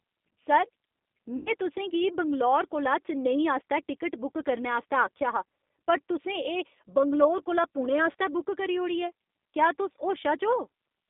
Sir! में तुसें गी बैंगलोर कोला चेन्नई आस्तै टिकट बुक करने आस्तै आखेआ हा पर तुसें एह् बैंगलोर कोला पुणे आस्तै बुक करी ओड़ी ऐ। क्या तुस होशा च ओ?